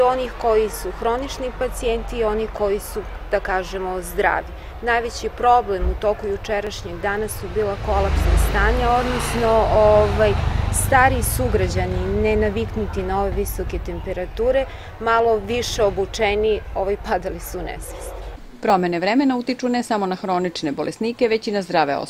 onih koji su hronični pacijenti i onih koji su, da kažemo, zdravi. Najveći problem u toku jučerašnjeg dana su bila kolapsne stanja, odnosno ovaj, stari sugrađani nenaviknuti na ove visoke temperature, malo više obučeni, ovaj, padali su u nesvest. Promene vremena utiču ne samo na hronične bolesnike, već i na zdrave